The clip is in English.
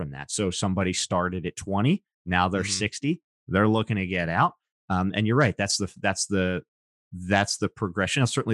from that. So somebody started at 20 now they're mm-hmm. 60, they're looking to get out. Um, and you're right. That's the, that's the, that's the progression. Now, certainly